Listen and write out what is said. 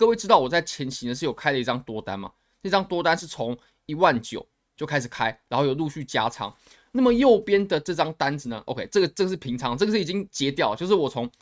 位知道我在前期呢是有开了一张多单嘛？那张多单是从一万九就开始开，然后有陆续加仓。那么右边的这张单子呢？OK，这个这个是平常，这个是已经结掉，就是我从